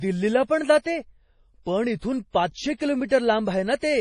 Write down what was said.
दिल्लीला पण जाते? पण इथून पाचशे किलो मीटर लांब आहे ना ते?